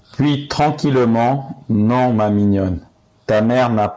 Puis, tranquillement: — Non, ma mignonne, ta mère n’a